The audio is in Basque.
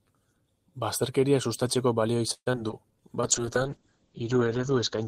Bazterkeria sustatzeko balio izan du, batzuetan, hiru eredu